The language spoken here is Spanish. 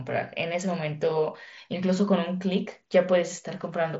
comprar. En ese momento, incluso con un clic, ya puedes estar comprando